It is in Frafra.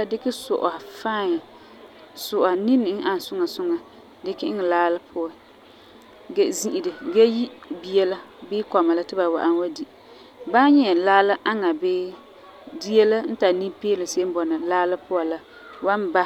dikɛ su'a fãi, su'a nini n ani suŋa suŋa dikɛ iŋɛ laa la puan ge zi'ire gee yi bia la bii kɔma la ti ba wa'ana di. Ba n nyɛ laa la aŋa bii dia la n tari nimpiilum bɔna laa la puan la wan basɛ